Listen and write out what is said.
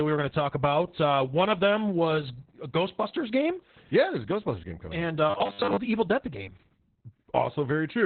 we were going to talk about. Uh, one of them was a Ghostbusters game, Yeah, there's a Ghostbusters game coming. and uh, also the Evil Dead the game. Also very true.